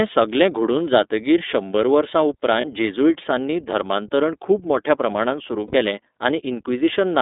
सगलें घडून जातकीर शंबर वर्सांउपरांत जेझुइट्सांनी धर्मांतरण खूब मोठ्या प्रमाणांत सुरू केलें आनी इन्क्विझिशन